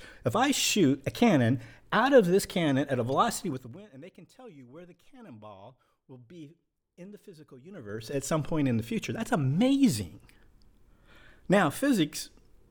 if I shoot a cannon out of this cannon at a velocity with the wind, and they can tell you where the cannonball will be in the physical universe at some point in the future. That's amazing. Now, physics